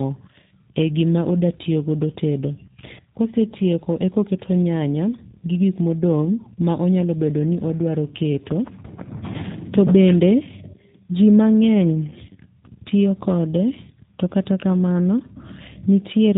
e gima odatiyo godo tedo. Kose tieko e koketo nyanya gi gik modong' ma onyalo bedo ni odwaro keto. To bende, ji mang'eny tiyo kode, to kata kamano nitiere